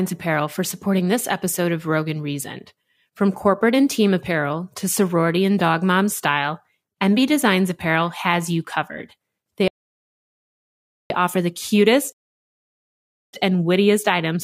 Apparel for supporting this episode of Rogue and Reason. From corporate and team apparel to sorority and dog mom style, MB Designs Apparel has you covered. They offer the cutest and wittiest items